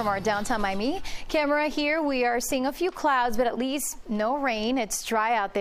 from our downtown Miami camera here. We are seeing a few clouds, but at least no rain. It's dry out